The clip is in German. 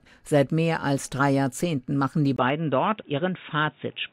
Seit mehr als drei Jahrzehnten machen die beiden dort ihren Fazitspaziergang.